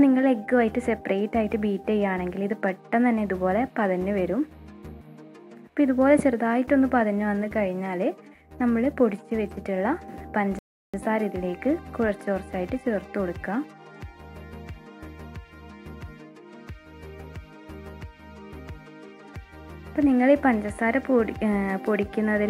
നിങ്ങൾ egg white separate ആയിട്ട് beat ചെയ്യുകയാണെങ്കിൽ ഇത് പെട്ടെന്ന് തന്നെ ഇതുപോലെ പതഞ്ഞ് വരും അപ്പോൾ ഇതുപോലെ ചെറുതായിട്ടൊന്ന് പതഞ്ഞ് വന്ന് കഴിഞ്ഞാൽ നമ്മൾ പൊടിച്ച് വെച്ചിട്ടുള്ള പഞ്ചസാര ഇതിലേക്ക് കുറച്ച് കുറച്ചായിട്ട് ചേർത്ത് കൊടുക്കുക അപ്പം നിങ്ങൾ ഈ പഞ്ചസാര പൊടി പൊടിക്കുന്നതിന്